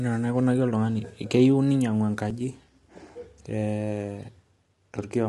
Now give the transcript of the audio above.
enaikunaki oltung'ani keyieu ninyang'u enkaji to rkiooma